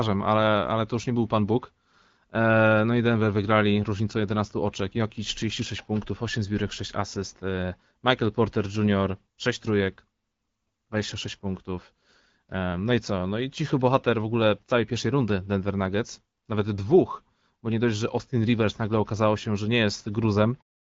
ale, ale to już nie był Pan Bóg. Eee, no i Denver wygrali różnicą 11 oczek. Jokic 36 punktów, 8 zbiórek, 6 asyst. Eee, Michael Porter Jr. 6 trójek, 26 punktów. Eee, no i co? No i cichy bohater w ogóle całej pierwszej rundy Denver Nuggets. Nawet dwóch, bo nie dość, że Austin Rivers nagle okazało się, że nie jest gruzem.